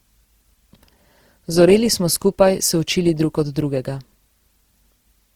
Zoreli smo skupaj, se učili drug od drugega.